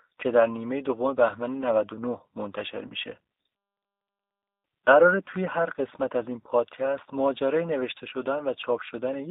که در نیمه دوم بهمن 99 منتشر میشه قراره توی هر قسمت از این پادکست ماجرای نوشته شدن و چاپ شدن